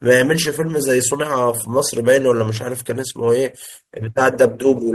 ما يعملش فيلم زي صنع في مصر باين ولا مش عارف كان اسمه إيه بتاع الدبدوب